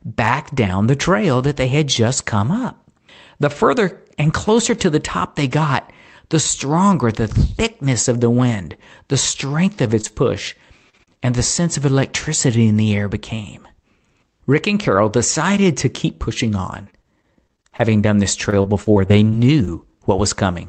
back down the trail that they had just come up. The further and closer to the top they got, the stronger the thickness of the wind, the strength of its push, and the sense of electricity in the air became. Rick and Carol decided to keep pushing on. Having done this trail before, they knew what was coming.